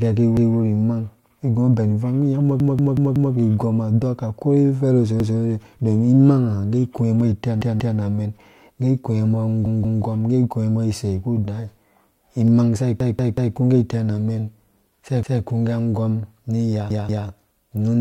ki iwuru imang ungo iyuɔ bɛn ivang ungɔ inyaɔ umbɔ ki igom adoka kori domin imang ha ngge ikuwe itenamen ngge ikuwe umbɔ isei kudai imang sa ikungge itenamen sa ikungge itenamɛn sa ikungge angɔm ni iya nu unera itsikamnga ungo